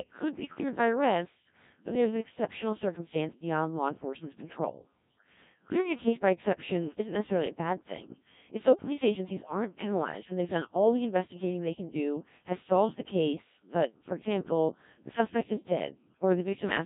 that could be cleared by arrest, but there's an exceptional circumstance beyond law enforcement's control. Clearing a case by exception isn't necessarily a bad thing. It's so police agencies aren't penalized when they've done all the investigating they can do, have solved the case, but, for example, the suspect is dead, or the victim asks